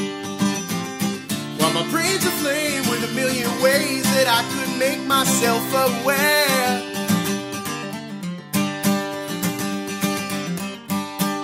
While my brain's aflame with a million ways that I could make myself aware.